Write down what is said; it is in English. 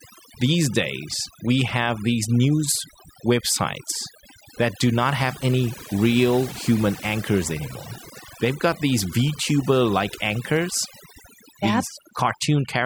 these days we have these news websites that do not have any real human anchors anymore. They've got these VTuber like anchors, yep. these cartoon